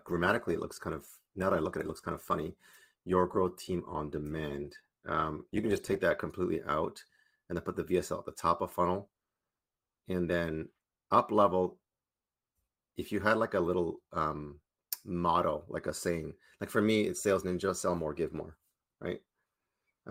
grammatically, it looks kind of now that I look at it, it looks kind of funny. Your growth team on demand. Um, you can just take that completely out and then put the VSL at the top of funnel, and then up level. If you had like a little um, motto, like a saying, like for me, it's sales ninja, sell more, give more, right?